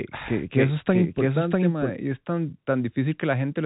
que, eso es tan importante, y es tan, tan difícil que la gente lo